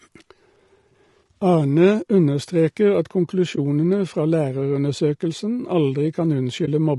Arnø understreker at konklusjonene fra lærerundersøkelsen aldri kan unnskylde